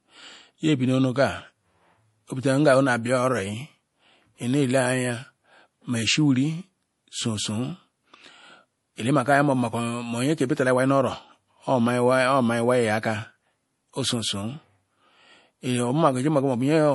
nyebido nu kah obite ngam nhana bia oro ineh ele-anya meh shi wuri soh soh elegumaka anya moh nyeke bitali iwai nu oro omaya mah iwai akah osog sih elemako nu ewere